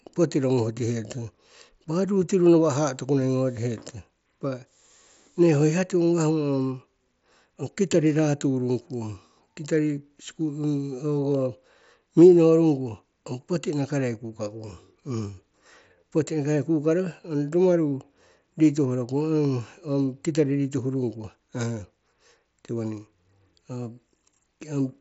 poti roguhutihe tutong. Impa ho ru tiru nawa'a haha'a tokunoi ngotihe tute, impa, nne hoi hiya tiwoning ngawah, ong kitori raturung kung. Kitori sikulu mi'inorung ku ong poti inakarei kukakung. Poti inakarei kukaro, ong rumaru rituhorokung ong kitori rituhurung ku tiwoning. ong,